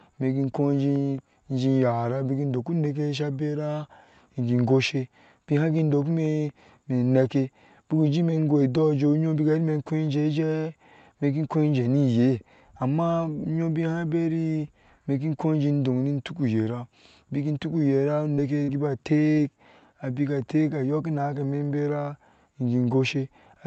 imi ge kon jeŋ lin yara ndɔɔkon nike hɛ sa bera gŋe goshe be hangŋe dokimi enake buku jin mi shi gwai idɔɔjoh u yum beka ahɛ ate kɔ jey jah miki koy jen niyɛ amma baka han berih imɛ kekin doŋ ni tuka yera beki tuku yera uŋekeye ababa tek abika tek ayɔɔk yanda imɛ shin bera gen goshe